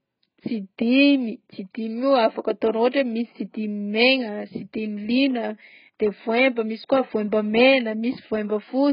tsidimy, tsidimy io afaka ataonao ohatra hoe misy sidimy maigna, sidimy lina. De voaimba misy koa voaimba mena, misy voaimba